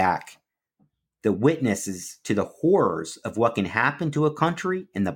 back the witnesses to the horrors of what can happen to a country in the